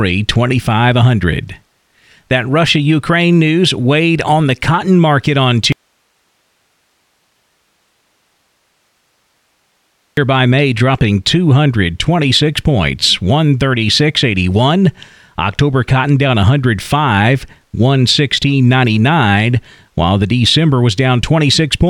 23.25 a hundred. That Russia Ukraine news weighed on the cotton market on nearby May dropping 226 points, 136.81. October cotton down 105, 116.99, while the December was down 26